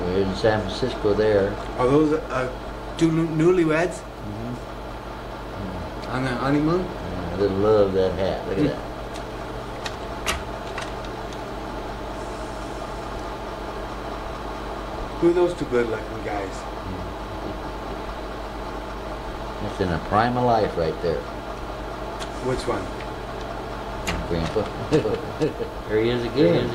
we are in San Francisco there. Are those uh, two newlyweds? Mm -hmm. Mm. On the honeymoon? Yeah, love that hat. Look mm. at hmm. that. Who are those two good-looking guys? Mm. It's in the prime of life right there. Which one? Grandpa. there he is again.